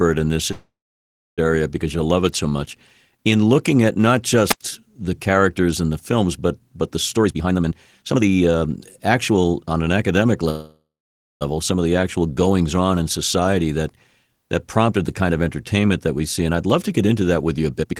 in this area because you love it so much. In looking at not just the characters in the films, but but the stories behind them and some of the um, actual on an academic level, some of the actual goings on in society that that prompted the kind of entertainment that we see. And I'd love to get into that with you a bit